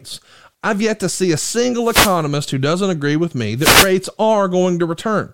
I've yet to see a single economist who doesn't agree with me that rates are going to return.